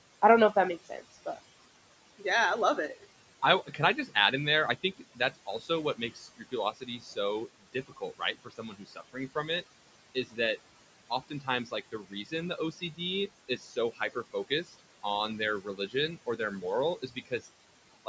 I don't know if that makes sense, but. Yeah, I love it. I can I just add in there. I think that's also what makes scrupulosity so difficult, right? For someone who's suffering from it, is that oftentimes like the reason the OCD is so hyper focused on their religion or their moral is because